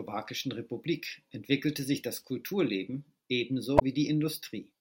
Republik entwickelte sich das Kulturleben, ebenso wie die Industrie.